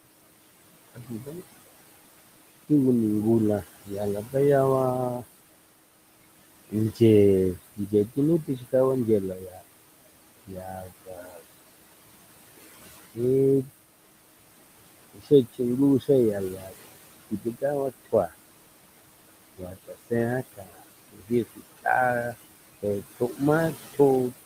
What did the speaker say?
thi guningula yala tayaba nche nche thino tjixijaba nyela ya ya la ixe chingu xeyala thithekaua thjua thjua chasen jan tha ngujii xruta pero thujma thju thi